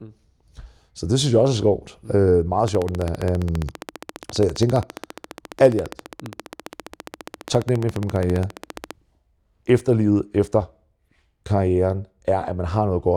Mm. Så det synes jeg også er sjovt. Mm. Øh, meget sjovt endda. Øhm, så jeg tænker, alt i alt, mm. nemlig for min karriere. Efterlivet efter karrieren er, at man har noget at gå